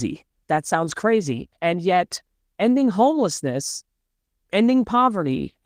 That sounds crazy. And yet, ending homelessness ending poverty,